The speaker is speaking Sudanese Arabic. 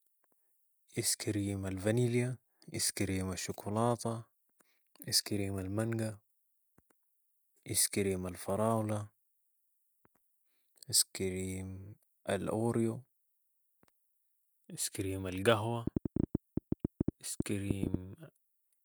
اسكريم الفنيلية ، اسكريم الشكولاتة ،اسكريم المنقة ،اسكريم الفراولة ، اسكريم الاوريو ،اسكريم القهوة ،اسكريم